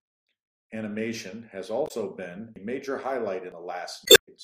Animation has also been major highlight in the last decades.